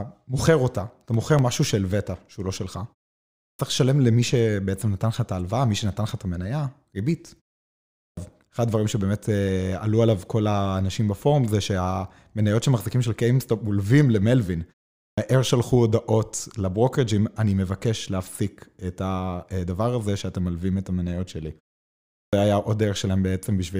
מוכר אותה, אתה מוכר משהו שהלווית, שהוא לא שלך, צריך לשלם למי שבעצם נתן לך את ההלוואה, מי שנתן לך את המניה, ריבית. אחד הדברים שבאמת אה, עלו עליו כל האנשים בפורום, זה שהמניות שמחזיקים של קיימסטופ מולווים למלווין, ומהר שלחו הודעות לברוקרג'ים, אני מבקש להפסיק את אה, הדבר הזה שאתם מלווים את המניות שלי. וזה היה עוד דרך שלהם בעצם בשביל